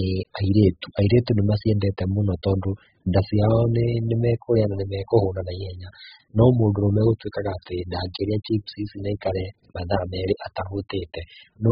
airĩtu. Airĩtu nĩmaciendete mũno tondũ, nda ciao nĩmekũrĩa na nĩmekũhũna naihenya. No mũndũrũme gũtuĩkaga atĩ ndangĩrĩa chips ici na aikare mathaa merĩ atahũtĩte.